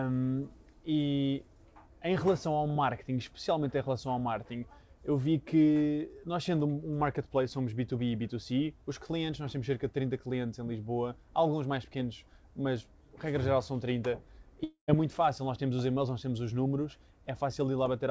Um, e em relação ao marketing, especialmente em relação ao marketing, eu vi que nós sendo um marketplace somos B2B e B2C, os clientes, nós temos cerca de 30 clientes em Lisboa, alguns mais pequenos, mas regra geral são 30 muito fácil, nós temos os e-mails, nós temos os números, é fácil ir lá bater